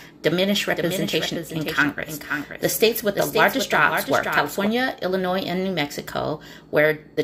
diminished representation in Congress. The states with the largest drops were California, Illinois, and New Mexico, where the